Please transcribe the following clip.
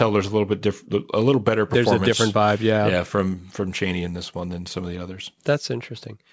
tell there's a little bit different, a little better performance. There's a different vibe, yeah, yeah, from from Chaney in this one than some of the others. That's interesting.